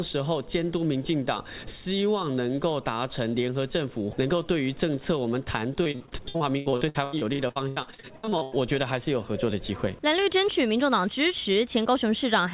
时候监督民进党，希望能够达成联合政府，能够对于政策我们谈对中华民国对台湾有利的方向，那么我觉得还是有合作的机会。蓝绿争取民众党支持，前高雄市长